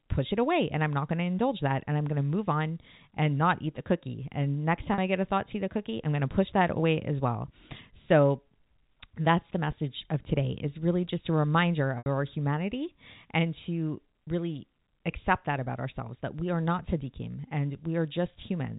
push it away and I'm not going to indulge that. And I'm going to move on and not eat the cookie. And next time I get a thought to eat a cookie, I'm going to push that away as well. So, that's the message of today is really just a reminder of our humanity and to really accept that about ourselves that we are not tzaddikim and we are just humans.